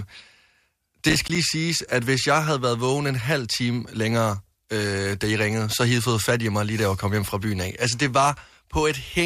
det skal lige siges, at hvis jeg havde været vågen en halv time længere, øh, da I ringede, så havde I fået fat i mig lige da jeg kom hjem fra byen af. Altså, det var på et hængende